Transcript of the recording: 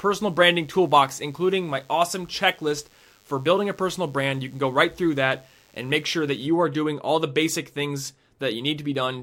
personal branding toolbox, including my awesome checklist for building a personal brand. You can go right through that and make sure that you are doing all the basic things that you need to be done